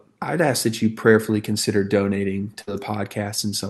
I'd ask that you prayerfully consider donating to the podcast in some